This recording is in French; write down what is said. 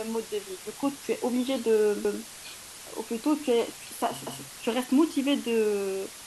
mode de vie. Du coup, tu es obligé de ou plutôt tu, es, tu, ça- tu restes motivé de,